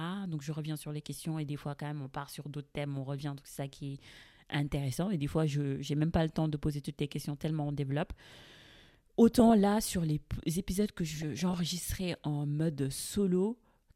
Donc, je reviens sur les questions et des fois, quand même, on part sur d'autres thèmes, on revient. Donc, c'est ça qui est intéressant. Et des fois, je n'ai même pas le temps de poser toutes les questions tellement on développe. Autant là, sur les, épisodes que j'enregistrais en mode solo,